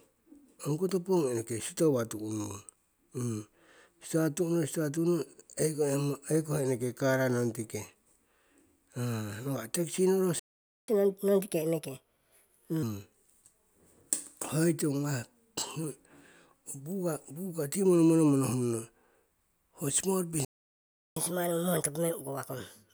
ongkoto pong eneke stowa tu'nung, stowa tu'nuro stowa tu'nuro eneke oingoh eneke kara nongtike nawa' taxi norosu nongtike eneke. ho tiwo ngawah. Buka tii monomono nohung nono ho small businessman ngung moni topo meng ukowakong,